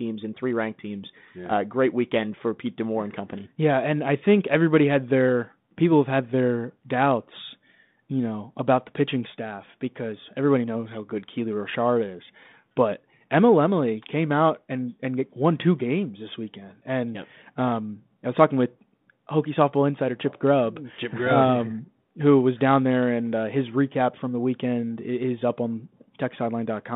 teams and three ranked teams. Yeah. Uh, great weekend for Pete D'Amour and company. Yeah, and I think everybody had their people have had their doubts, you know, about the pitching staff because everybody knows how good Keely Rochard is, but Emma Lemley came out and and won two games this weekend, and yep. um, I was talking with Hokie softball insider Chip Grubb. Chip Grubb. Um, who was down there, and uh, his recap from the weekend is up on techsideline.com